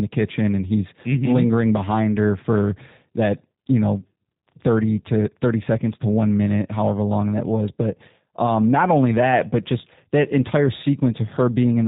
the kitchen and he's mm-hmm. lingering behind her for that you know 30 to 30 seconds to one minute however long that was but um, not only that, but just that entire sequence of her being in